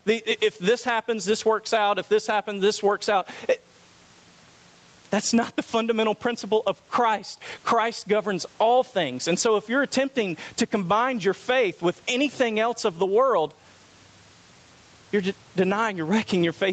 if this happens, this works out, if this happens, this works out, it, that's not the fundamental principle of Christ. Christ governs all things. And so, if you're attempting to combine your faith with anything else of the world, you're de- denying, you're wrecking your faith